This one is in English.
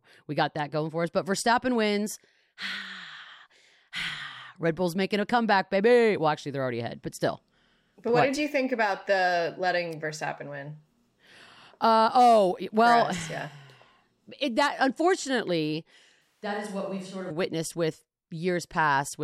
we got that going for us. But Verstappen wins. Red Bull's making a comeback, baby. Well, actually, they're already ahead, but still. But what, what? did you think about the letting Verstappen win? Uh oh. Well, us, yeah. It, that unfortunately, that is what we've sort of witnessed with years past